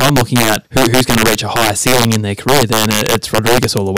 I'm looking at who, who's going to reach a higher ceiling in their career, then it's Rodriguez all the way